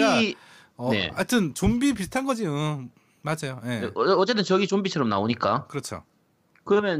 아니라 어, 네. 하여튼 좀비 비슷한 거지. 응. 맞아요. 예. 네. 어, 어쨌든 저기 좀비처럼 나오니까. 그렇죠. 그러면